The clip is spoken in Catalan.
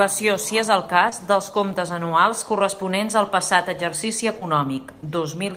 Aprovació, si és el cas, dels comptes anuals corresponents al passat exercici econòmic, dos mil